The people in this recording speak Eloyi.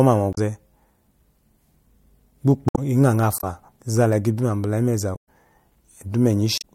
mɔ guze gba inganga zata ega ibime bala emezawu edume enyi ishi